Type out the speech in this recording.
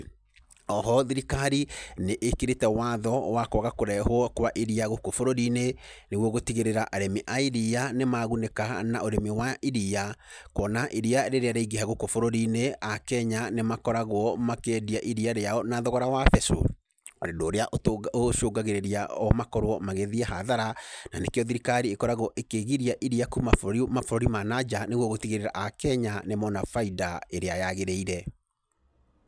O ho thirikari nĩ ĩkĩrĩte watho wa kũaga kũrehwo kwa iria gũkũ bũrũri-inĩ nĩguo gũtigĩrĩra arĩmĩ a iria nĩmagunĩka na ũrĩmi wa iria. Kuona iria rĩrĩa rĩaingĩha gũku bũrũri-inĩ A-Kenya nĩmakoragwo makĩendia iria rĩao na thogora wa becũ, ũndũ ũrĩa ũcũngagĩrĩria o makorwo magĩthĩi hathara. Na nĩkĩo thirikari ĩkoragwo ĩkĩgiria iria kuuma bũrũri, mabũrũri ma nanja nĩguo gũtigĩrĩra A-Kenya nĩmona baita iria yagĩrĩire.